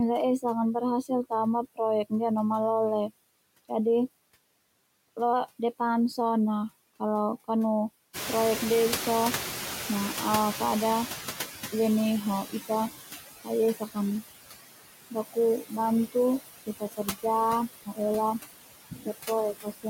laiesak berhasil tao ma proyek ndia no malole jadi lo depan sone kalo kanu proyek beuk so na au afadan emi ho Ita laiesak an bakubantu ita kerja ho ela ita proyek a